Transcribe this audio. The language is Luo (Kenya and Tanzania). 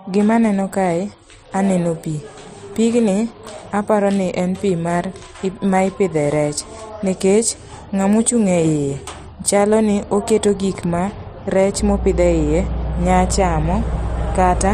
Gima aneno kae aneno pi. Pigni aparo ni en pi mar maipidhe rech. Nikech ng'ama ochung' e iye, chalo ni oketo gik ma rech ma opidh e iye nya chamo kata